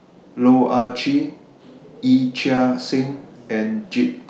Loh Ah Chee Yee Chia Hsing and Jit